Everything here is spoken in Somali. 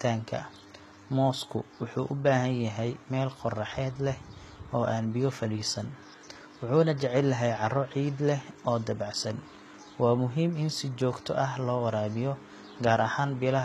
koritaanka. Moosku wuxuu u baahan yahay meel qorraxeed leh oo aan biyo fadhiisan, wuxuuna jecel yahay carro ciid leh oo dabacsan. Waa muhiim in si joogto ah loo waraabiyo gaar ahaan bilaha